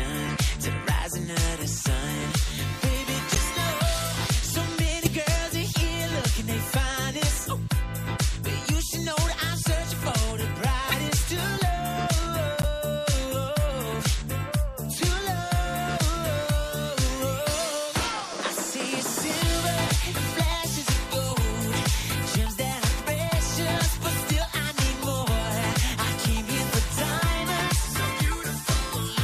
to the rising of the sun.